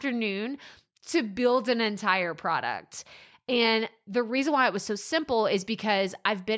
afternoon to build an entire product. And the reason why it was so simple is because I've been